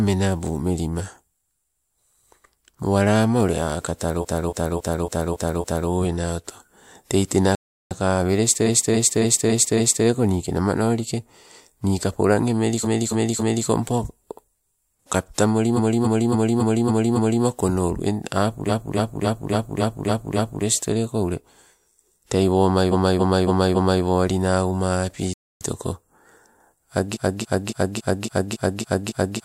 menabu melima walama ule a' agata oto. Tei tenaka welestoleko nike namanolike, niika polano melikompo kapta molima konnolu, tei womai woli nauma apitoko